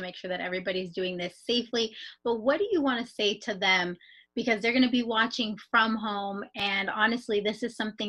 make sure that everybody's doing this safely. But what do you want to say to them because they're going to be watching from home. And honestly, this is something